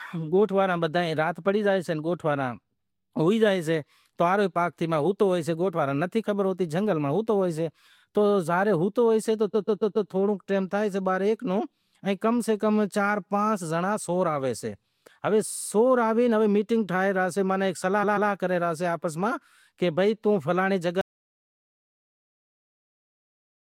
پر لائے بتیوں بنتیوں لگائے تو